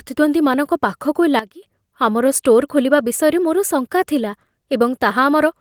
ପ୍ରତିଦ୍ୱନ୍ଦ୍ୱୀମାନଙ୍କ ପାଖକୁ ଲାଗି, ଆମର ଷ୍ଟୋର୍ ଖୋଲିବା ବିଷୟରେ ମୋର ଶଙ୍କା ଥିଲା, ଏବଂ ତାହା ଆମର